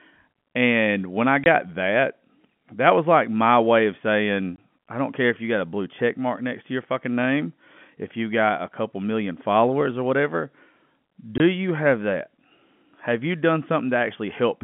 And when I got that, that was like my way of saying, I don't care if you got a blue check mark next to your fucking name, if you got a couple million followers or whatever. Do you have that? Have you done something to actually help